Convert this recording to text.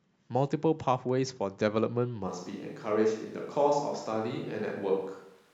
multiple pathways for development must be encouraged in the course of study and at work